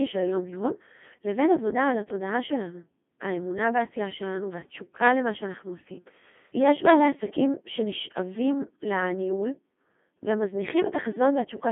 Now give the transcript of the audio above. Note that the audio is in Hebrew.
של היום-יום, לבין עבודה על התודעה שלנו, האמונה בעשייה שלנו והתשוקה למה שאנחנו עושים. יש בעלי עסקים שנשאבים לניהול ומזניחים את החזון והתשוקה